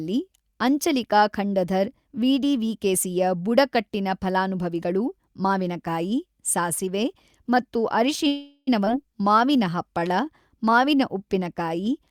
ಅಂಚಲಿಕಾ ಖಂಡಧರ್ ವಿಡಿವಿಕೆಸಿಯ ಬುಡಕಟ್ಟಿನ ಫಲಾನುಭವಿಗಳು ಮಾವಿನಕಾಯಿ, ಸಾಸಿವೆ ಮತ್ತು ಅರಿಶಿನವನ್ನು ಮಾವಿನ ಹಪ್ಪಳ, ಮಾವಿನ ಉಪ್ಪಿನಕಾಯಿ,